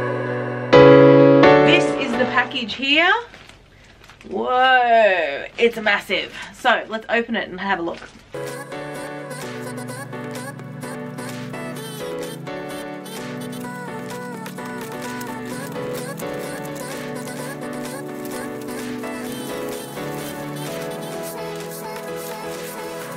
This is the package here. Whoa, it's massive. So let's open it and have a look.